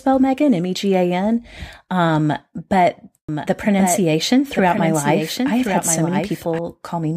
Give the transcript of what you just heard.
spell Megan, M E G A N. Um, but the pronunciation throughout my life, I have had so many people call me